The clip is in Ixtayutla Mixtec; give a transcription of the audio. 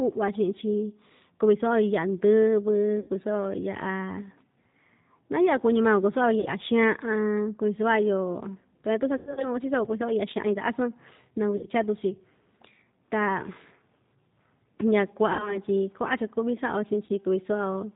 u'va chi'in‑chi kuvi sava‑yo ya'a ndɨvɨ kuvi sava‑yo ya'a naa ya'a kuñi maun ku sava‑yo ya'a xa'an kuvi sava'a‑yo tu ñatuu cha kɨ'ɨ nuu‑chi soko kuu sava‑yo ya'a xa'an‑ñi ta asɨɨn naku chatu‑chi ta ya'a kua'a tyi kua'a cha‑kuvi sa'a‑yo chi'in‑chi kuvi sava‑o